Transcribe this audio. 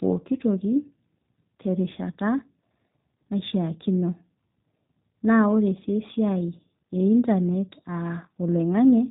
epuoiki toki terishata naishaakino naore si esiai e internet aa oloingangi